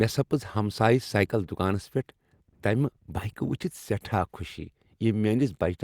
مےٚ سپز ہمسایہ سائکل دُکانس پیٹھ تَمہٕ بایكہٕ وُچھِتھ سیٹھاہ خوشی یِم میٲنِس بجٹس